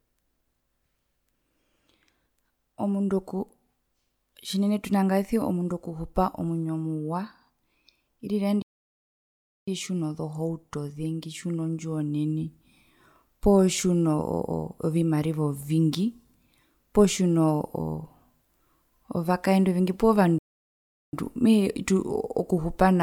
Omundu okuu tjinene tunandaasiomundu okuhupa omwinyo muwa irira tjiunozohauto zengi tjiuno ndjiwo nene poo tjiuno oo oo oo ovimariva ovingi poo tjiuno oo oo ovakaendu ovengi poo vandu okuhupa